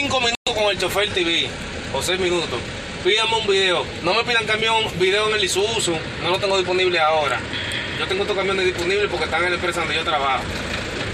minutos con el chofer TV, o 6 minutos. Pídanme un video. No me pidan camión, video en el Isuzu, no lo tengo disponible ahora. Yo tengo estos camiones disponibles porque están en la empresa donde yo trabajo.